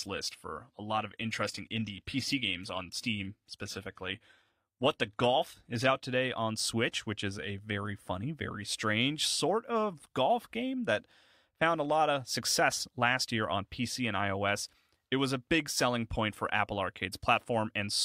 list for a lot of interesting indie PC games on Steam specifically. What the Golf is out today on Switch, which is a very funny, very strange sort of golf game that found a lot of success last year on PC and iOS. It was a big selling point for Apple Arcade's platform, and